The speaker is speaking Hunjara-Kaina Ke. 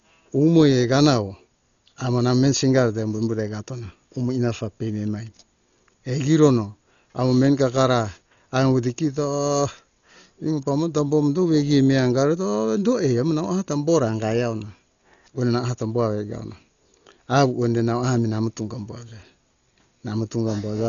umoe ganao amo na me singa de bumbure gatona umoe naso peime emai egirono awo meni gagara awo uti kito yu pambuto bomdovigi me hangavato awo doehe nau ata bora hangae eona bona ata boawe eona au wende nau aminami tungabora namo tungabora